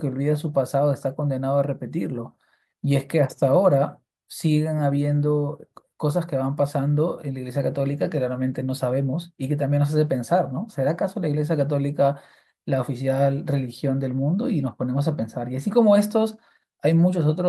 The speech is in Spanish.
que olvida su pasado está condenado a repetirlo. Y es que hasta ahora siguen habiendo cosas que van pasando en la Iglesia Católica que realmente no sabemos y que también nos hace pensar, ¿no? ¿Será acaso la Iglesia Católica la oficial religión del mundo? Y nos ponemos a pensar. Y así como estos, hay muchos otros